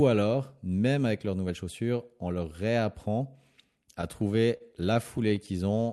alors, même avec leurs nouvelles chaussures, on leur réapprend à trouver la foulée qu'ils ont